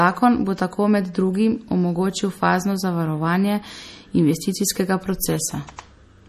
Zakon bo tako med drugim omogočil fazno zavarovanje investicijskega procesa.